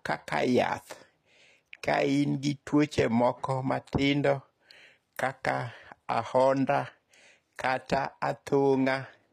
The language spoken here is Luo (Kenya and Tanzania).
kaka yath. Ka in gi tuoche moko matindo kaka ahonda, kata athung'a,